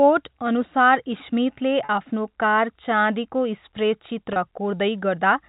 रिपोर्टअनुसार स्मिथले आफ्नो कार चाँदीको स्प्रे चित्र कोर्दै गर्दा